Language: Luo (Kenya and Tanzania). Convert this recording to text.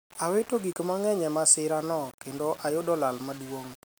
awito gik mang'eny e masirano kendo ayudo lal maduong'